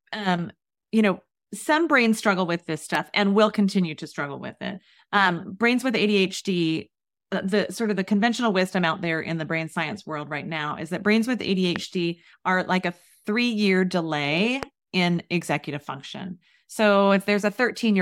um, you know, some brains struggle with this stuff and will continue to struggle with it. Um, brains with ADHD uh, the sort of the conventional wisdom out there in the brain science world right now is that brains with ADHD are like a three year delay in executive function. So if there's a 13 year